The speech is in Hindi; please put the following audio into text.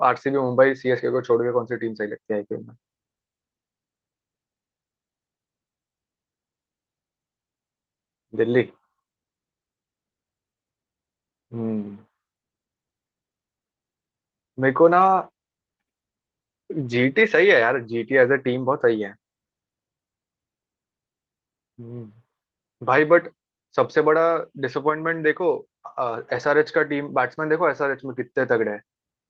आरसीबी मुंबई सीएसके को छोड़ के कौन सी टीम सही लगती है आईपीएल में दिल्ली हम्म मेरे को ना जीटी सही है यार जीटी एज अ टीम बहुत सही है हम्म। भाई बट सबसे बड़ा डिसअपॉइंटमेंट देखो एसआरएच का टीम बैट्समैन देखो एसआरएच में कितने तगड़े हैं